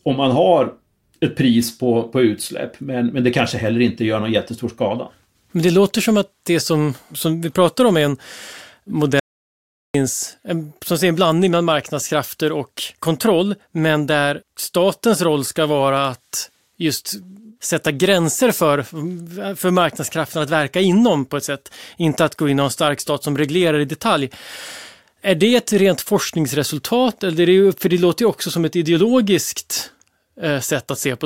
om man har ett pris på, på utsläpp, men, men det kanske heller inte gör någon jättestor skada. Men det låter som att det som, som vi pratar om är en modell finns en, som säger, en blandning mellan marknadskrafter och kontroll, men där statens roll ska vara att just sätta gränser för, för marknadskrafterna att verka inom på ett sätt. Inte att gå in och ha en stark stat som reglerar i detalj. Är det ett rent forskningsresultat? Eller är det, för det låter ju också som ett ideologiskt Eh, sätt att se på